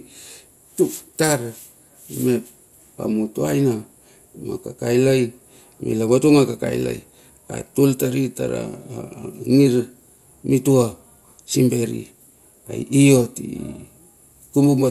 Tuk tar mep a mutuaina akakailai mila vatung a kakailai, a tul tari tara ngir mitua ot simberi ai iot i kumbu